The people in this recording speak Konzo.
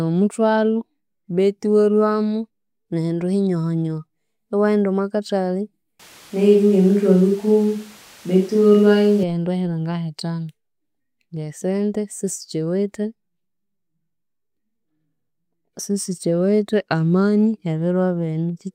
n'omuthwalhu betu iwalhwamu n'ehindu hinyoho nyoho, iwaghenda omwa kathali n'eyiringa emithwalhu ikumi betu iwalhwayu n'ehindu ehiringa hithanu, esente sisikiwithe, sisikiwithe amani ebiro bino,